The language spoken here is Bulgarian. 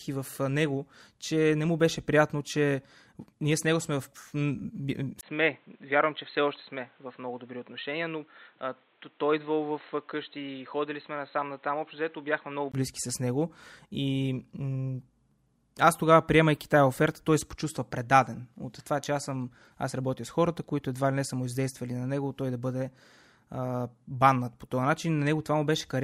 и в него, че не му беше приятно, че ние с него сме, в, сме вярвам, че все още сме в много добри отношения, но а, той идвал в къщи и ходили сме насам на там. Общо взето бяхме много близки с него и аз тогава, приемайки тая оферта, той се почувства предаден от това, че аз, съм, аз работя с хората, които едва ли не са му издействали на него, той да бъде баннат по този начин. На него това му беше